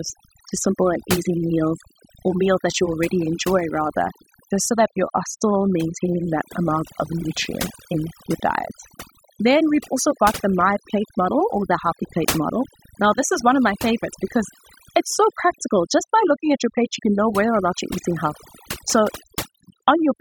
to simple and easy meals or meals that you already enjoy, rather, just so that you are still maintaining that amount of nutrients in your diet. Then we've also got the My Plate model or the Healthy Plate model. Now, this is one of my favorites because it's so practical. Just by looking at your plate, you can know whether or not you're eating healthy. So on your